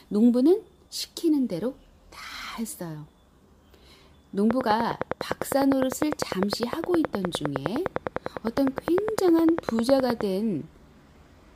농부는 시키는 대로 다 했어요. 농부가 박사 노릇을 잠시 하고 있던 중에 어떤 굉장한 부자가 된